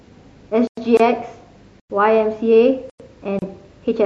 S G X Y M C A and H